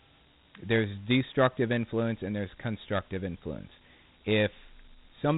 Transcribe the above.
there's destructive influence and there's constructive influence. If